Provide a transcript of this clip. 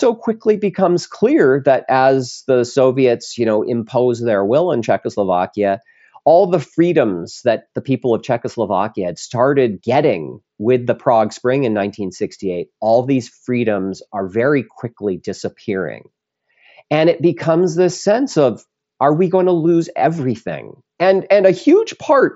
quickly becomes clear that as the Soviets, you know, impose their will in Czechoslovakia, all the freedoms that the people of Czechoslovakia had started getting with the Prague Spring in 1968, all these freedoms are very quickly disappearing. And it becomes this sense of are we going to lose everything? And, and a huge part